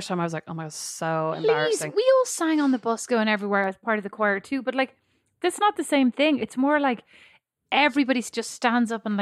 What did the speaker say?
time I was like, oh my, God, so Please, embarrassing. We all sang on the bus going everywhere as part of the choir too, but like, that's not the same thing. It's more like everybody just stands up and